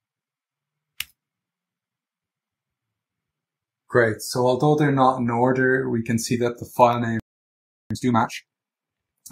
Great. So although they're not in order, we can see that the file names do match.